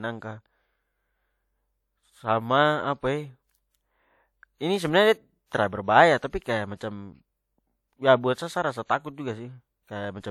tenang ka! Sama apa e? Ini sebenarnya tra berbahaya tapi kaya macam ya buat saya sa rasa takut juga sih! Kaya macam